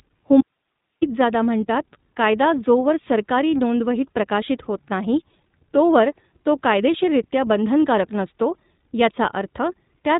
हुमायूँ हमीदजादा म्हणतात, कायदा जोवर सरकारी नोंदवहीत प्रकाशित होत नाही, तोवर तो कायदेशीररित्या बंधनकारक नसतो, याचा अर्थ त्यात